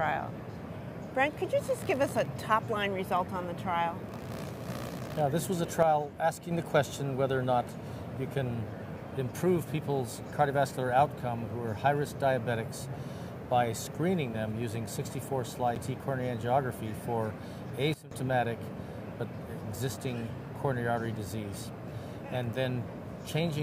trial. Brent, could you just give us a top line result on the trial? Yeah, this was a trial asking the question whether or not you can improve people's cardiovascular outcome who are high risk diabetics by screening them using 64 slice CT coronary angiography for asymptomatic existing coronary artery disease, and then changing